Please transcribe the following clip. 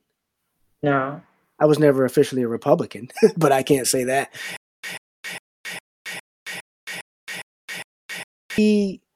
No. I was never officially a Republican, but I can't say that. he,